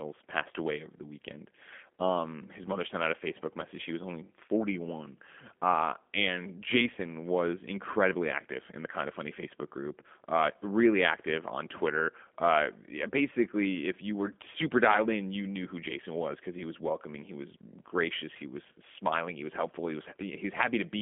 passed away over the weekend. Um, his mother sent out a Facebook message. She was only 41. Uh, and Jason was incredibly active in the kind of funny Facebook group, uh, really active on Twitter. Uh, basically, if you were super dialed in, you knew who Jason was because he was welcoming, he was gracious, he was smiling, he was helpful, he was, he was happy to be